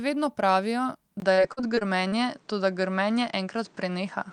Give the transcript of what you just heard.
vedno pravijo, da je kot grmenje, toda grmenje enkrat preneha.